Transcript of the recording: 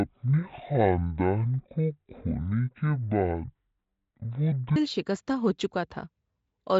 اپنے خاندان کو کھونے کے بعد وہ دل شکستہ ہو چکا تھا اور